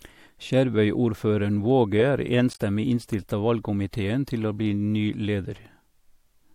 Skjervøy-ordføreren Waage er enstemmig innstilt av valgkomiteen til å bli ny leder.